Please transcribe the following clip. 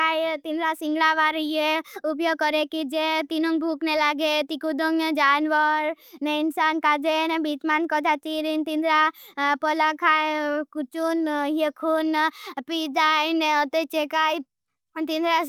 चेकाई तिंदरा सिंगळा वार ए, उप्यो करे। कि जे तिन हंच लागे। तींकु दुं जानवर न इनसां काजे। न बिच्मान कोशाचीरिं, तिंद्रा पलाखाईन, कुछंन, हिय हूंन त्पीझाईन, औते चे। काई तिंद्रा